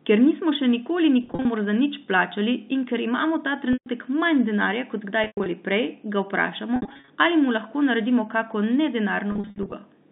Ker nismo še nikoli nikomur za nič plačali in ker imamo ta trenutek manj denarja kot kdajkoli prej, ga vprašamo, ali mu lahko naredimo kako nedenarno uslugo.